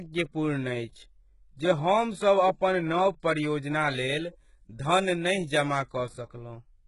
दुर्भाग्यपूर्ण अछि जे हमसब अपन नव परियोजना लेल धन नहि जमा कऽ सकलहुँ।